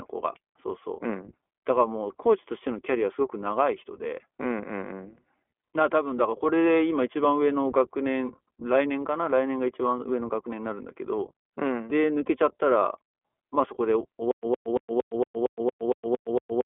の子が。そうそう。うん。だからもう、コーチとしてのキャリアすごく長い人で。うんうんうん。な、多分、だからこれで今一番上の学年、来年かな来年が一番上の学年になるんだけど。うん。で、抜けちゃったら、まあそこで終わ